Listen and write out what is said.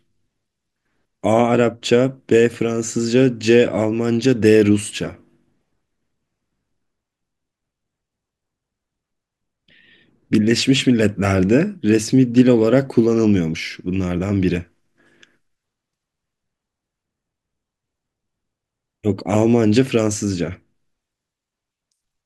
A. Arapça, B. Fransızca, C. Almanca, D. Rusça. Birleşmiş Milletler'de resmi dil olarak kullanılmıyormuş bunlardan biri. Yok Almanca, Fransızca.